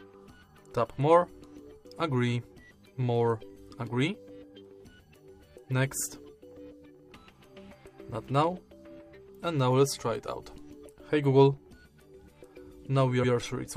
Tap More, Agree, More, Agree Next. Not now. And now let's try it out. Hey Google. Now we are sure it's